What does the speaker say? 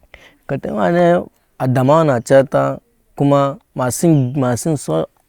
kete ema ne ada ma a we na acɛ atat kuma ema si suŋ